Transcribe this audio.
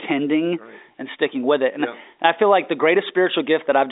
contending right. and sticking with it. And, yeah. and I feel like the greatest spiritual gift that I've